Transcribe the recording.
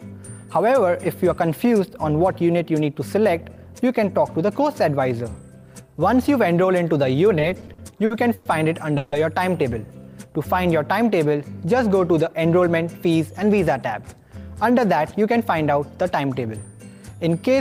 However, if you are confused on what unit you need to select, you can talk to the course advisor. Once you've enrolled into the unit, you can find it under your timetable. To find your timetable, just go to the Enrollment, Fees and Visa tab. Under that, you can find out the timetable. In case